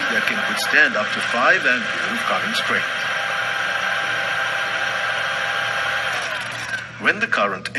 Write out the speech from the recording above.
that can withstand up to 5 ampere of current strength. When the current